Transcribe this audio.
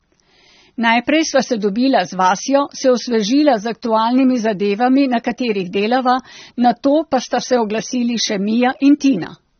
Najprej sva se dobila z Vasjo, se osvežila z aktualnimi zadevami na katerih delava, nato pa sta se oglasili še Mija in Tina.